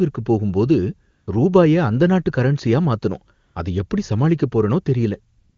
போகும்போது ரூபாய அந்த நாட்டு கரன்சியா மாத்தனும், அத எப்படி சமாளிக்கப் போறேனோ தெரியல.